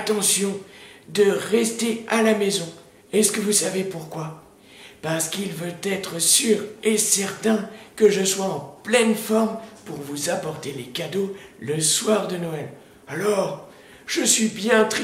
attention, de rester à la maison est-ce que vous savez pourquoi Parce qu'il veut être sûr et certain que je sois en pleine forme pour vous apporter les cadeaux le soir de Noël. Alors, je suis bien